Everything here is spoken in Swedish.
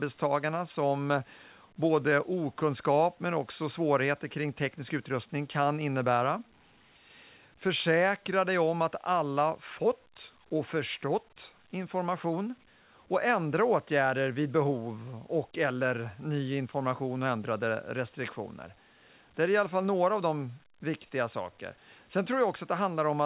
arbetstagarna som både okunskap men också svårigheter kring teknisk utrustning kan innebära. Försäkra dig om att alla fått och förstått information och ändra åtgärder vid behov och eller ny information och ändrade restriktioner. Det är i alla fall några av de viktiga saker. Sen tror jag också att det handlar om